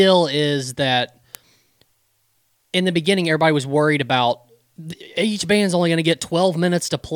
is that in the beginning, everybody was worried about each band's only going to get 12 minutes to